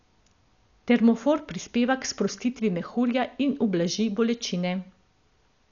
Termofor prispeva k sprostitvi mehurja in ublaži bolečine.